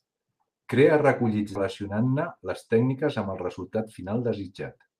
Crea recollits relacionant-ne les tècniques amb el resultat final desitjat.